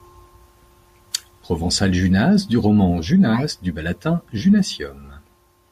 Provençal Junas, du roman Junas, du bas latin Junatium.